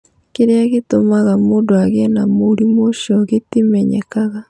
Kĩrĩa gĩtũmaga mũndũ agĩe na mũrimũ ũcio gĩtimenyekaga.